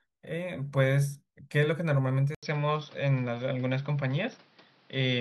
eh, pues, ¿qué es lo que normalmente hacemos en al- algunas compañías? Eh,